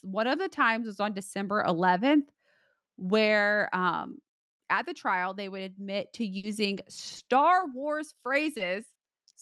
one of the times was on December 11th, where um, at the trial they would admit to using Star Wars phrases